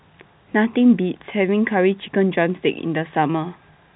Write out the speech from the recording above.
Nothing Beats having Curry Chicken Drumstick in The Summer